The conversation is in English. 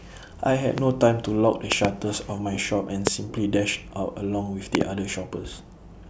I had no time to lock the shutters of my shop and simply dashed out along with the other shoppers